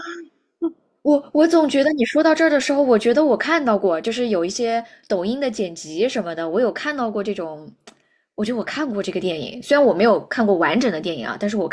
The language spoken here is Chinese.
我我总觉得你说到这儿的时候，我觉得我看到过，就是有一些抖音的剪辑什么的，我有看到过这种，我觉得我看过这个电影，虽然我没有看过完整的电影啊，但是我